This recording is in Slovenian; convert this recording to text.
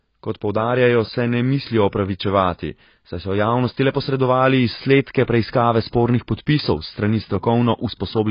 Kot poudarjajo, se ne mislijo opravičevati, saj so javnosti le posredovali izsledke preiskave spornih podpisov s strani strokovno usposobljene